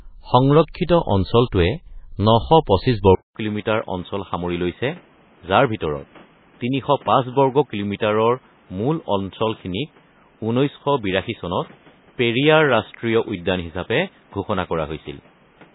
সংৰক্ষিত অঞ্চলটোৱে ৯২৫ বৰ্গ কিলোমিটাৰ অঞ্চল সামৰি লৈছে, যাৰ ভিতৰত, ৩০৫ বৰ্গ কিলোমিটাৰৰ মূল অঞ্চলখিনিক, ১৯৮২ চনত পেৰিয়াৰ ৰাষ্ট্ৰীয় উদ্যান হিচাপে ঘোষণা কৰা হৈছিল।